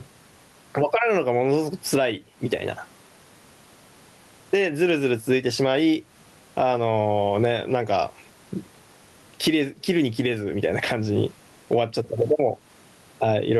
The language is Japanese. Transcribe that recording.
分からるのがものすごく辛い、みたいな。で、ずるずる続いてしまい、あのね、なんか、切れ、切るに切れずみたいな感じに終わっちゃったことも、はい、い